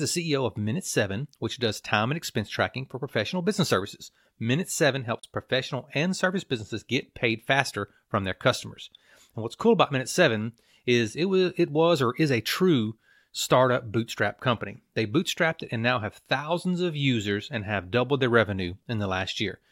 the CEO of Minute 7, which does time and expense tracking for professional business services. Minute 7 helps professional and service businesses get paid faster from their customers. And what's cool about Minute 7 is it was, it was or is a true startup bootstrap company. They bootstrapped it and now have thousands of users and have doubled their revenue in the last year.